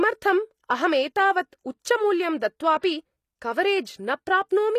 किमर्थम् अहं एतावत् उच्चमूल्यं दत्वापि कवरेज् न प्राप्नोमि?